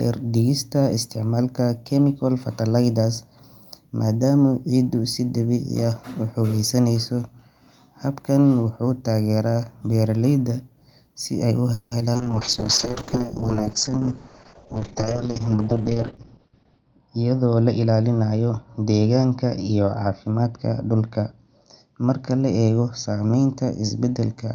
dheer in wareejinta dalagga ay ka caawiso hoos u dhigista isticmaalka chemical fertilizers maadaama ciiddu si dabiici ah u xoogeysaneyso. Habkan wuxuu taageeraa beeraleyda si ay u helaan wax soo saar wanaagsan oo tayo leh muddo dheer, iyadoo la ilaalinayo deegaanka iyo caafimaadka dhulka. Marka la eego saameynta isbeddelka